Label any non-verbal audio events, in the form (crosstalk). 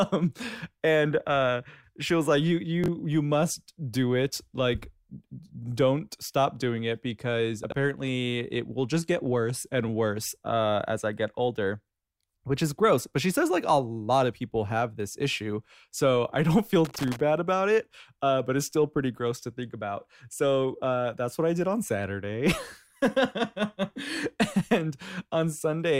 Um, and uh, she was like, you you you must do it, like don't stop doing it because apparently it will just get worse and worse uh, as I get older, which is gross. But she says like a lot of people have this issue, so I (laughs) don't feel too bad about it. Uh, but it's still pretty gross to think about. So uh, that's what I did on Saturday. (laughs) (laughs) and on Sunday,